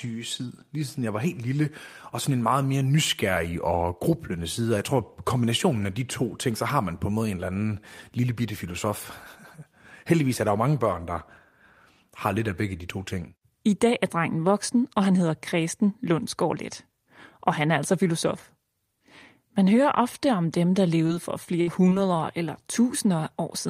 side, lige siden jeg var helt lille, og sådan en meget mere nysgerrig og grublende side. Og jeg tror, kombinationen af de to ting, så har man på en måde en eller anden lille bitte filosof. Heldigvis er der jo mange børn, der har lidt af begge de to ting. I dag er drengen voksen, og han hedder Kristen Lundsgaard lidt. Og han er altså filosof. Man hører ofte om dem, der levede for flere hundreder eller tusinder år